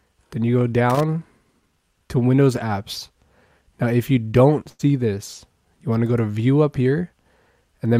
then you go down to Windows apps. Now, if you don't see this, you want to go to view up here and then